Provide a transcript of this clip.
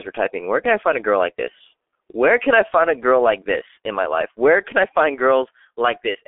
were typing, "Where can I find a girl like this? Where can I find a girl like this in my life? Where can I find girls like this?